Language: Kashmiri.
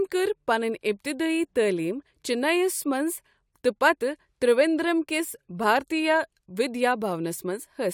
کٔر پنٕنۍ ابتِدٲٮٔی تعلیم چِنےیَس منٛز تہٕ پتہٕ ترٛویندرم کِس بھارتیہ ودیا بھونس منٛز